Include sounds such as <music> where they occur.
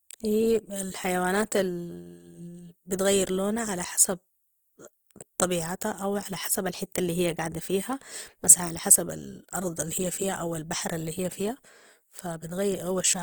اي- الحيوانات <hesitation> البتغير لونا على حسب طبيعتها او على حسب الحتة اللهي قاعده فيها او مسل- <hesitation> على حسب الارض اللهي فيها او البحر اللهي فيها فبتغ- <hesitation> اوالشعب